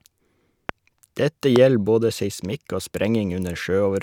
Dette gjeld både seismikk og sprenging under